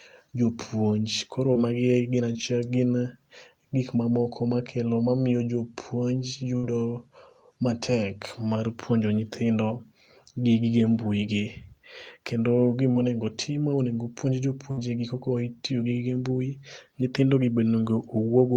jopuonj. Koro magi e gin, gin gik mamoko makelo, mamiyo jopuonj yudo matek mar puonjo nyithindo gi gige mbui gi kendo gima onego ,ma onego opuoj jopuonje kaka itiyo gi gige mbui, nyithindo gi be onego owuo go